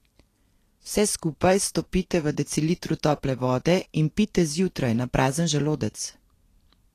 Vse skupaj stopite v decilitru tople vode in pijte zjutraj na prazen želodec.